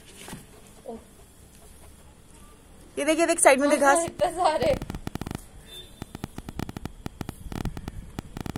ये देखिए देख साइड में देख घास इतने सारे